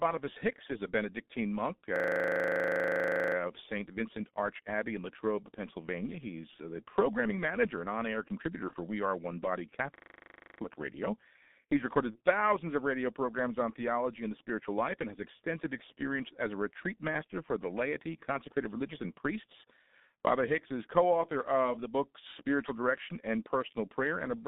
Boniface Hicks is a Benedictine monk of St. Vincent Archabbey in Latrobe, Pennsylvania. He's uh, the programming manager and on air contributor for We Are One Body Catholic Radio. He's recorded thousands of radio programs on theology and the spiritual life and has extensive experience as a retreat master for the laity, consecrated religious, and priests. Father Hicks is co author of the book Spiritual Direction and Personal Prayer and a